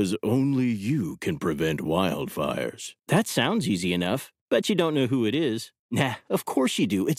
only you can prevent wildfires. That sounds easy enough, but you don't know who it is. Nah, of course you do. It's